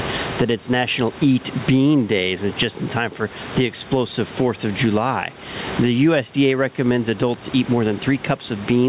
that it's National Eat Bean Days, and just in time for the explosive 4th of July. The USDA recommends adults eat more than three cups of beans